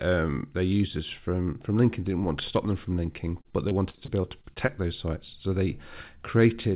um, their users from from linking didn't want to stop them from linking, but they wanted to be able to protect those sites. So they created